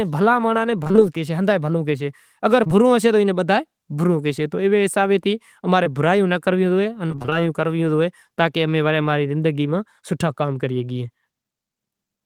پانڑی ہالاں دہاڑو اوگے تو وڑی اوٹھاں وڑے مزوری زاواں کوئی شہر بھی زائاں وری ایئں پسند آوے تو